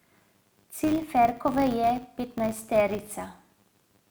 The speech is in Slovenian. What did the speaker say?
Cilj Ferkove je petnajsterica.